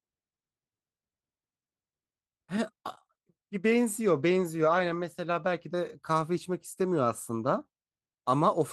He, a- Bir benziyor, benziyor. Aynen mesela belki de kahve içmek istemiyor aslında. Ama o